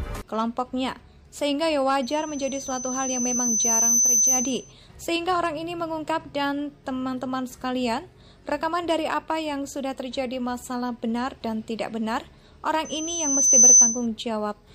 Kelompoknya. Sehingga ya wajar menjadi suatu hal yang memang jarang terjadi. Sehingga orang ini mengungkap dan teman-teman sekalian, rekaman dari apa yang sudah terjadi masalah benar dan tidak benar, orang ini yang mesti bertanggung jawab.